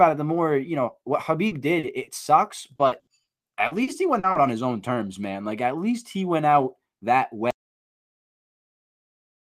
about it, the more, you know, what Khabib did, it sucks, but at least he went out on his own terms, man. Like at least he went out that way.